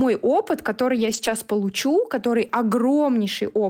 мой опыт, который я сейчас получу, который огромнейший опыт.